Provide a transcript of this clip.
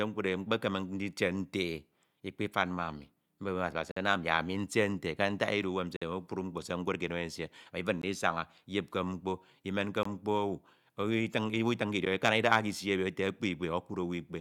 e mkpekeme ntie nte e itpifem ma ami mbebeñe Abasi yak Abasi anam yak ani ntie nte e, ntie nte eke ntak eduuwem nsine kpakpru mkpo se nkud k'idem nsie ifin ndisaña iyipke mkpo, mkpo owu owu ltin ke, owu ltinke idiọk iko idiane fanam idaha k'isi ebi ete ekpe ikpe ọ okud owu ikpe,